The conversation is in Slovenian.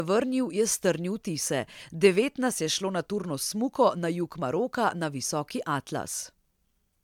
vrnil, je strnil vtise: 'Devet nas je šlo na turno smuko na jug Maroka na Visoki Atlas.